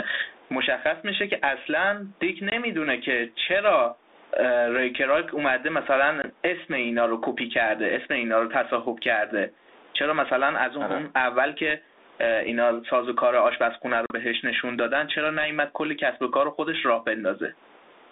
مشخص میشه که اصلا دیک نمیدونه که چرا ری کراک اومده مثلا اسم اینا رو کپی کرده اسم اینا رو تصاحب کرده چرا مثلا از اون, آره. اول که اینا ساز و کار آشپزخونه رو بهش نشون دادن چرا نیمت کل کسب و کار رو خودش راه بندازه